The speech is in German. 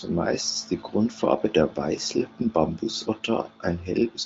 Zumeist ist die Grundfarbe der Weißlippen-Bambusotter ein Hell- bis